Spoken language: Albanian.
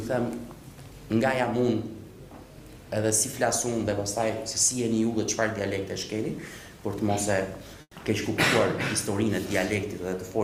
them nga jam unë edhe si flasun dhe pastaj se si jeni ju dhe çfarë dialekte shkeni, por të mos e keq kuptuar historinë e dialektit dhe të